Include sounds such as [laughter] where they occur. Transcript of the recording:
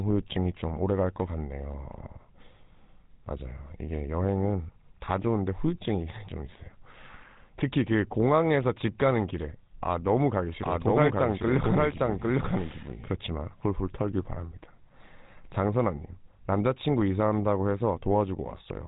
여행 후유증이 좀 오래 갈 것 같네요. 맞아요. 이게 여행은 다 좋은데 후유증이 [laughs] 좀 있어요. 특히 그 공항에서 집 가는 길에 아 너무 가기 싫어요. 도살장 끌려가는 기분이에요. 그렇지만 훌훌 털길 바랍니다. 장선아님 남자친구 이사한다고 해서 도와주고 왔어요.